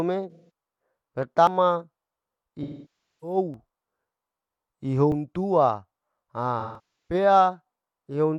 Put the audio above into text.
e, pertama ihou, ihoun tua ha pea ihoun